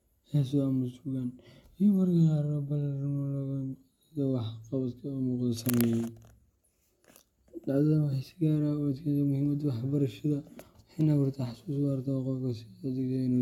heeso ama suugaan, iyo mararka qaar abaalmarinno loo qaybiyo ardayda wax qabadka muuqda sameeyey. Dhacdadan waxay si gaar ah u adkeysa muhiimadda waxbarashada, waxayna abuurtaa xusuus waarta oo qofka la socota inta